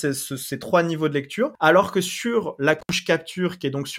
trois niveaux de lecture, alors que sur la couche capture qui est donc sur